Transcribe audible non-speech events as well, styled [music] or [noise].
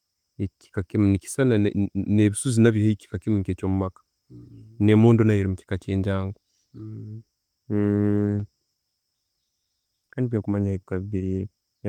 e kiika kimu, nekisana nebisozi naabyo kiika kimu ne'byomumaka. Ne'mbundu naayo eri mukiika kyenjango, [hesitation] kanibyo nkumanya,